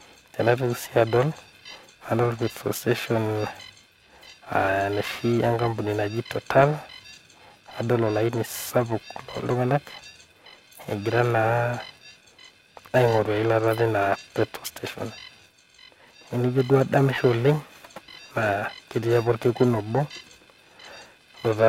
tenaitoki sii adol nadol petrol station uh enoshi enkampuni naji total nadol olaini sapuk loltung'anak egira naa aing'oru eilata teina petrol station enijio duo adamisho oleng naa ketii apa orkekun obo lotaa